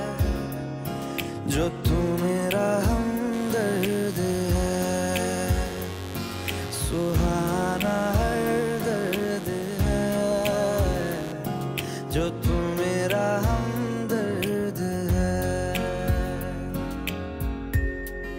जो तू मेरा हमदर्द है सुहाना है दर्द है जो तू मेरा हम